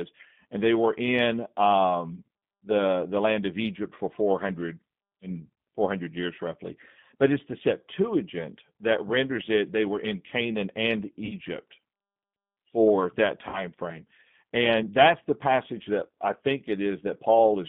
and they were in um, the the land of Egypt for four hundred and four hundred years roughly. But it's the Septuagint that renders it they were in Canaan and Egypt for that time frame. And that's the passage that I think it is that Paul is,